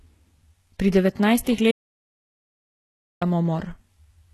Pri devetnajstih samomor.